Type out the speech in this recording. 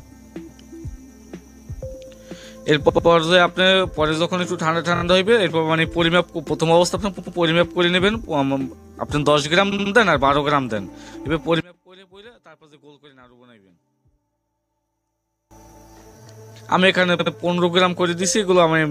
এরপর যে আপনি পরে যখন একটু ঠান্ডা ঠান্ডা হইবে এরপর মানে পরিমাপ প্রথম অবস্থা আপনি পরিমাপ করে নেবেন আপনি দশ গ্রাম দেন আর বারো গ্রাম দেন এবার পরিমাপ করে পড়লে তারপর যে গোল করে নাড়ু বানাইবেন আমি এখানে পনেরো গ্রাম করে দিছি এগুলো আমি